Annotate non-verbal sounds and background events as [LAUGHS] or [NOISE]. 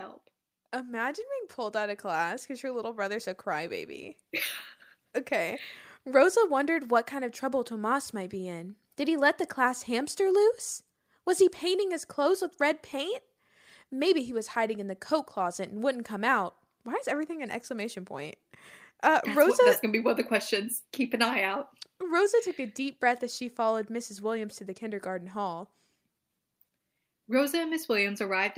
help. Imagine being pulled out of class because your little brother's a crybaby. [LAUGHS] okay. Rosa wondered what kind of trouble Tomas might be in. Did he let the class hamster loose? Was he painting his clothes with red paint? Maybe he was hiding in the coat closet and wouldn't come out. Why is everything an exclamation point? Uh, Rosa. that's gonna be one of the questions. Keep an eye out. Rosa took a deep breath as she followed Mrs. Williams to the kindergarten hall. Rosa and Miss Williams arrived